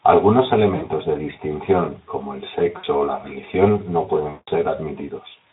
Algunos elementos de distinción como el sexo o la religión no pueden ser admitidos.